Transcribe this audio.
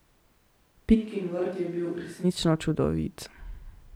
Pikin vrt je bil resnično čudovit.